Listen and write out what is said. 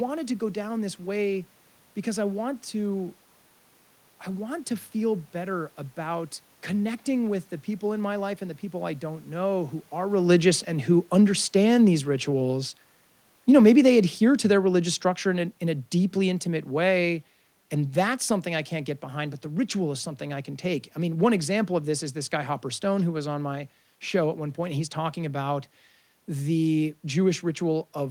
wanted to go down this way because I want to. I want to feel better about connecting with the people in my life and the people I don't know who are religious and who understand these rituals you know, maybe they adhere to their religious structure in a, in a deeply intimate way. And that's something I can't get behind, but the ritual is something I can take. I mean, one example of this is this guy, Hopper Stone, who was on my show at one point, and he's talking about the Jewish ritual of